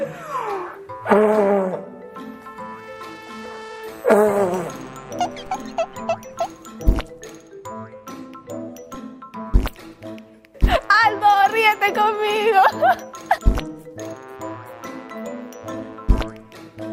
Albo, ríete conmigo.